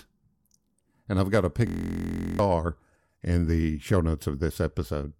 And I've got a picture star in the show notes of this episode.